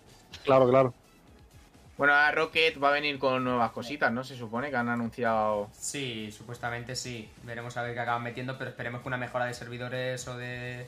Claro, claro. Bueno, ahora Rocket va a venir con nuevas cositas, ¿no? Se supone que han anunciado. Sí, supuestamente sí. Veremos a ver qué acaban metiendo, pero esperemos que una mejora de servidores o de.